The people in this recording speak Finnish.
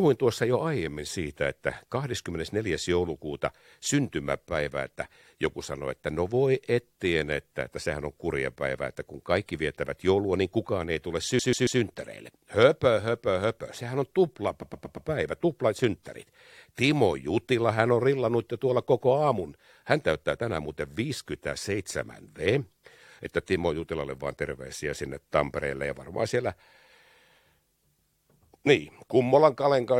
puhuin tuossa jo aiemmin siitä, että 24. joulukuuta syntymäpäivä, että joku sanoi, että no voi ettien, että, että sehän on kurja päivä, että kun kaikki viettävät joulua, niin kukaan ei tule synttäreille. Höpö, höpö, höpö, sehän on tupla päivä, tupla synttärit. Timo Jutila, hän on rillannut jo tuolla koko aamun. Hän täyttää tänään muuten 57 V, että Timo Jutilalle vaan terveisiä sinne Tampereelle ja varmaan siellä niin, Kummolan Kalen